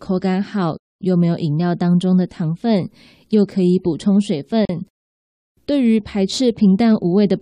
口感好，又没有饮料当中的糖分，又可以补充水分，对于排斥平淡无味的